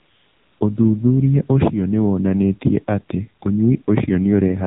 Ũthuthuria ũcio nĩ wonanĩtie atĩ ũnyui ũcio nĩ ũrehaga